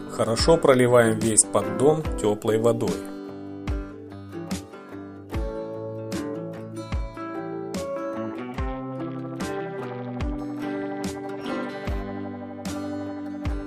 хорошо проливаем весь поддон теплой водой.